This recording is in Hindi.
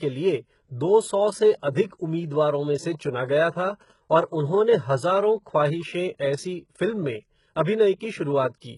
के लिए दो सौ से अधिक उम्मीदवारों में से चुना गया था और उन्होंने हज़ारों ख्वाहिशें ऐसी फ़िल्म में अभिनय की शुरुआत की।